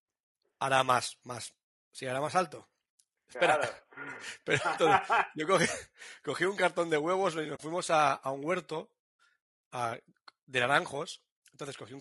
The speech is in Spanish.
hará más, más, si hará más alto. Espera. Pero yo cogí, un cartón de huevos y nos fuimos a, un huerto de naranjos. Entonces cogí un